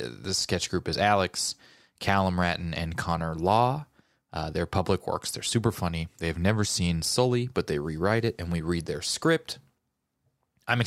the sketch group is Alex, Callum Ratton, and Connor Law. Uh, they're public works. They're super funny. They have never seen Sully, but they rewrite it, and we read their script. I'm